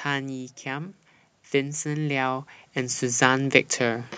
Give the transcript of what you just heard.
Tan Ean Kiam Vincent Leow and Suzann Victor